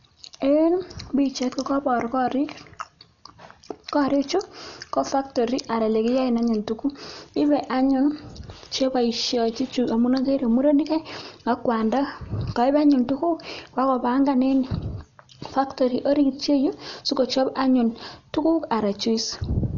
Eng pichait kokeipor koriik, korichu ko factory anan kiyoen anyun tuguk, ipei anyun che boisionchin chu amun ageere murenik ak kwanda, kaip anyun tuguk pokopangan eng factory orit ye yu sikochop anyun tuguuk anan juice.